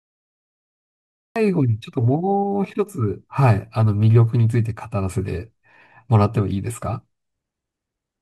最後にちょっともう一つ、はい、あの魅力について語らせてもらってもいいですか